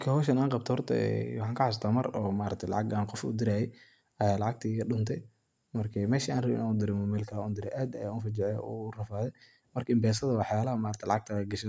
marka howshan an qabto horta waxan kaxasuusta mar oo ma aragte lacag an qof udiraaye aya lacagti iga dhuntee, meshi an rabe inan udiro moye mel kale ayan udire aad ayan ufajecee oo ogu rafaade, marka mpesada waxayalaha ma aragte lacagtaa lagashado